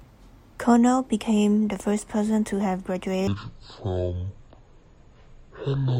Konno became the first person to have graduated from Hello!